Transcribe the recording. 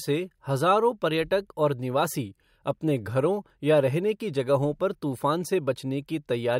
से हज़ारों पर्यटक और निवासी अपने घरों या रहने की जगहों पर तूफ़ान से बचने की तैयारी